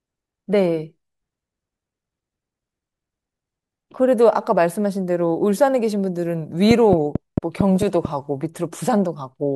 네. 그래도 아까 말씀하신 대로 울산에 계신 분들은 위로 뭐 경주도 가고 밑으로 부산도 가고